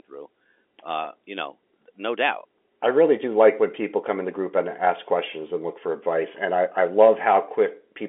through. Uh, you know, no doubt. I really do like when people come in the group and ask questions and look for advice. And I, I love how quick people